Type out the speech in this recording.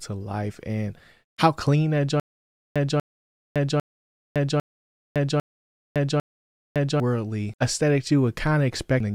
to life and how clean that joint otherworldly aesthetic you would kind of expect in